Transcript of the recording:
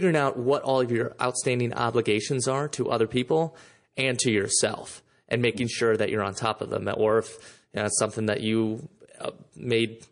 figuring out what all of your outstanding obligations are to other people and to yourself and making sure that you're on top of them or if you know, it's something that you uh, made